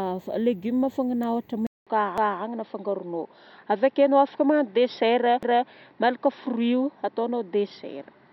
légumes fogna na ôhatra miaraka agnana afangaronao. Avake anao afaka magnano déssert, malaka fruit io ataonao déssert.